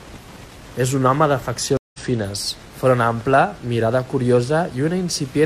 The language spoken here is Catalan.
És un home de faccions fines, front ample, mirada curiosa i una incipient